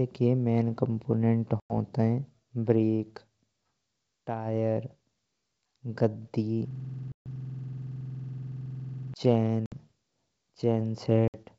के main component होन्ताये brake, tyre, गद्दी, चैन, चैनसेट